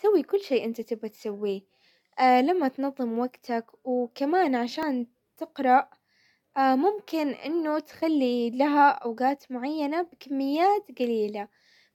تسوي كل شي انت تبغى تسويه لما تنظم وقتك ، وكمان عشان تقرأ ممكن انه تخلي لها اوقات معينة بكميات قليلة،